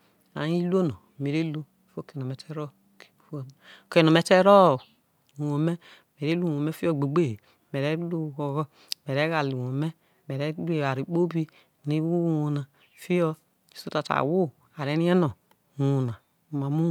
ai iluo no mere lu eva o oke no me tero okeno mete ro uwo me me remember te ro uwo me me re lu uwo me fio gbe gbe he mere lu gbo gho me re ghale uwo me meri eware kpobi ne ro uwo na oma mo